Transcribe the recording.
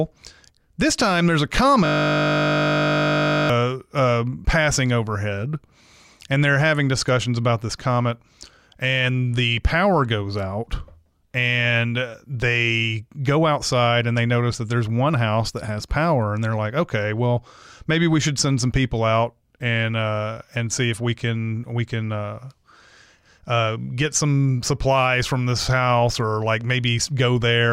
This time, there's a comet uh, uh, passing overhead, and they're having discussions about this comet, and the power goes out and they go outside and they notice that there's one house that has power and they're like okay well maybe we should send some people out and uh, and see if we can we can uh, uh, get some supplies from this house or like maybe go there